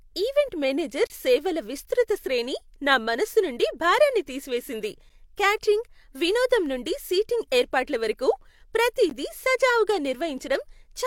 event manager సేవల విస్తృత శ్రేణి నా మనస్సు నుండి భారాన్ని తీసివేసింది, క్యాటరింగ్, వినోదం నుండి సీటింగ్ ఏర్పాట్ల వరకు, ప్రతిదీ సజావుగా నిర్వహించడం